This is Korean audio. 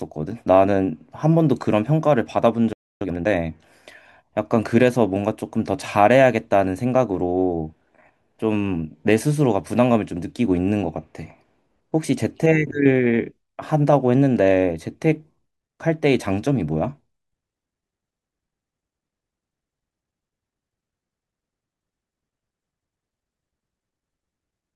않았었거든. 나는 한 번도 그런 평가를 받아본 적이 없는데 약간 그래서 뭔가 조금 더 잘해야겠다는 생각으로 좀 내 스스로가 부담감을 좀 느끼고 있는 것 같아. 혹시 음. 재택을 한다고 했는데 재택할 때의 장점이 뭐야?